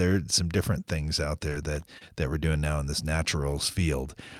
There are some different things out there that that we're doing now in this naturals field,